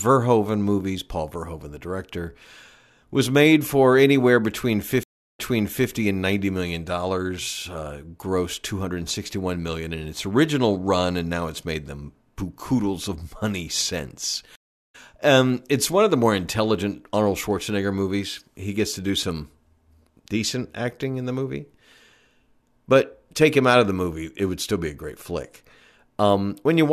Verhoeven movies, Paul Verhoeven, the director was made for anywhere between 50 and 90 million dollars, uh, grossed 261 million in its original run, and now it's made them poodles of money since. Um, it's one of the more intelligent Arnold Schwarzenegger movies. He gets to do some decent acting in the movie, but take him out of the movie, it would still be a great flick. Um, when you